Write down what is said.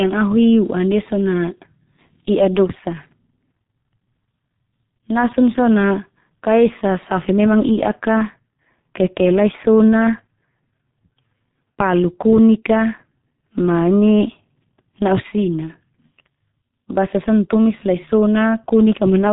yang au hi u'an ndia so na i'a dosa. Nasun so na ka esa save memang i'ak a, keke laisona, palu kunik a, ma ini na'u sina. Basa son na tumis lai sona, kunik a ma na'u